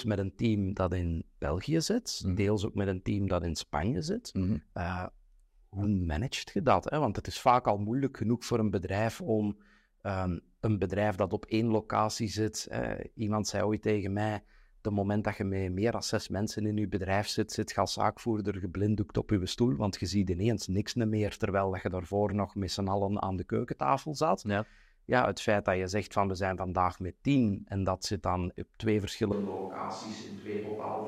met een team dat in België zit, mhm. deels ook met een team dat in Spanje zit. Mhm. Eh, hoe managt je dat? Hè? Want het is vaak al moeilijk genoeg voor een bedrijf om ehm, een bedrijf dat op één locatie zit. iemand zei ooit tegen mij: de moment dat je met meer dan zes mensen in je bedrijf zit, zit je als zaakvoerder geblinddoekt op je stoel, want je ziet ineens niks meer, terwijl je daarvoor nog met z'n allen aan de keukentafel zat. Ja ja, het feit dat je zegt van we zijn vandaag met tien en dat zit dan op twee verschillende locaties in twee totaal